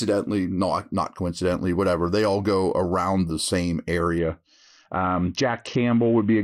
coincidentally, not not coincidentally, whatever, they all go around the same area um, Jack Campbell would be a